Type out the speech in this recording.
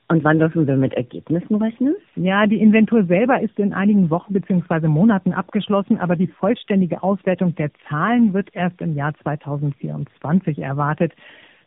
Und wann dürfen wir mit Ergebnissen rechnen? Ja, die Inventur selber ist in einigen Wochen bzw. Monaten abgeschlossen, aber die vollständige Auswertung der Zahlen wird erst im Jahr 2024 erwartet.